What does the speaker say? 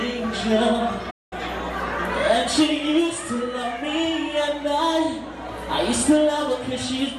And she used to love me and I I used to love her cause she's